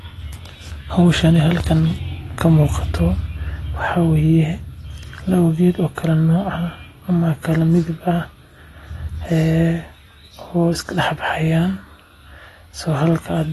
Howshan halkan ka muuqato waxaa waye laba geed oo kala nooc ah oo iska dex baxaayan